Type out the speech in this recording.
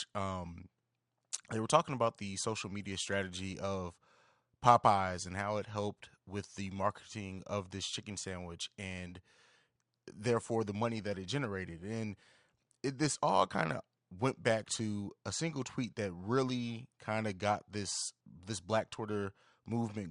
um, they were talking about the social media strategy of Popeyes and how it helped with the marketing of this chicken sandwich and therefore the money that it generated. And it, this all kind of went back to a single tweet that really kind of got this this Black Twitter movement